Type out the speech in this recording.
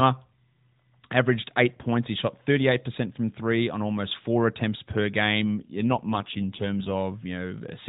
averaged eight points. He shot 38% from three on almost four attempts per game. You're not much in terms of you know assist